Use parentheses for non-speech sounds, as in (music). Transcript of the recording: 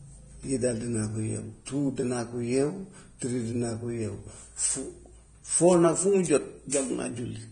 lii daal danaa ko yeewu, two danaa ko yeewu, three danaa ko yeewu, four, four nag fu muy jot, (noise) dem naa julli,